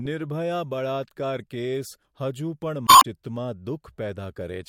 નિર્ભયા બળાત્કાર કેસ હજુ પણ ચિત્તમાં દુઃખ પેદા કરે